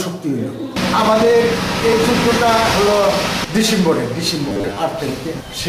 শক্তি হলো আমাদের এই যুদ্ধটা হলো ডিসেম্বরে ডিসেম্বরের আট তারিখে